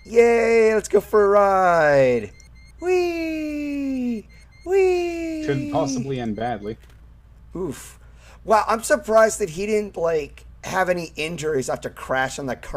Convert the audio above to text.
Yay, let's go for a ride. Whee! Whee! Couldn't possibly end badly. Oof. Wow, I'm surprised that he didn't, like, have any injuries after crashing the